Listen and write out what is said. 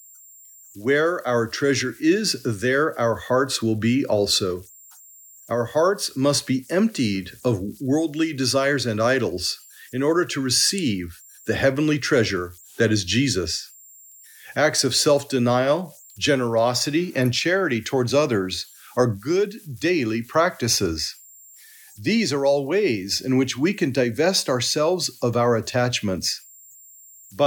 Where our treasure is, there our hearts will be also. Our hearts must be emptied of worldly desires and idols in order to receive the heavenly treasure that is Jesus. Acts of self denial, generosity, and charity towards others are good daily practices. These are all ways in which we can divest ourselves of our attachments.